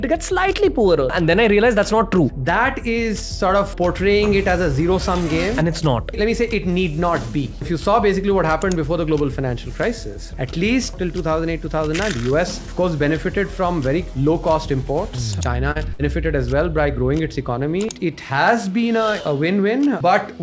to get slightly poorer. And then I realized that's not true. That is sort of portraying it as a zero sum game. And it's not. Let me say it need not be. If you saw basically what happened before the global financial crisis, at least till 2008 2009, the US, of course, benefited from very low cost imports. China benefited as well by growing its economy. It has been a, a win win, but